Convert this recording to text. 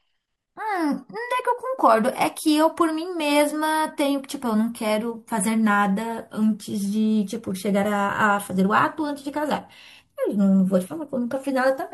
Hum, onde é que eu concordo? É que eu, por mim mesma, tenho que, tipo, eu não quero fazer nada antes de, tipo, chegar a, a fazer o ato antes de casar. Eu não vou te falar que eu nunca fiz nada também,